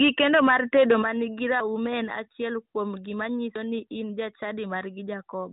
gi kendo mar tedo manigi raum en achiel kuom gima nyiso ni in jachadi margi jakobo.